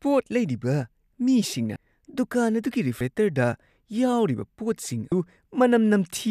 ꯄꯣꯠ ꯂꯩꯔꯤꯕ ꯃꯤꯁꯤꯡꯅ ꯗꯨꯀꯥꯟ ꯑꯗꯨꯒꯤ ꯔꯤꯐ꯭ꯔꯤꯖꯤꯔꯦꯇꯔꯗ ꯌꯥꯎꯔꯤꯕ ꯄꯣꯠꯁꯤꯡ ꯑꯗꯨ ꯃꯅꯝ ꯅꯝꯊꯤꯔꯒ